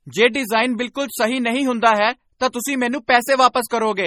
ਜੇ ਡਿਜ਼ਾਈਨ ਬਿਲਕੁਲ ਸਹੀ ਨਹੀਂ ਹੁੰਦਾ ਹੈ, ਤਾਂ ਤੁਸੀਂ ਮੈਨੂੰ ਪੈਸੇ ਵਾਪਸ ਕਰੋਗੇ।